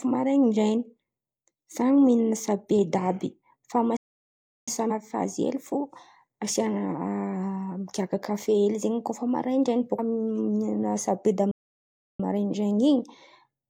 marandrain̈y, samby mihin̈ana sabeda àby. Fa maha samy hafa azy ely fo, asian̈a migiaka kafe ely zen̈y koa fa marandrain̈y. mihin̈ana sabedy marandrain̈y in̈y